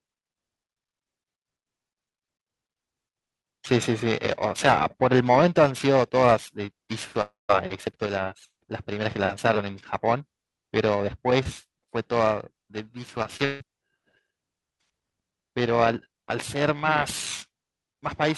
Sí, sí, sí. Eh, o sea, por el momento han sido todas de disuasión, va, excepto las, las primeras que lanzaron en Japón, pero después fue toda de disuasión. Pero al, al ser más, más países